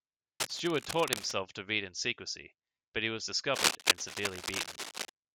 Steward taught himself to read in secrecy, but he was discovered and severely beaten.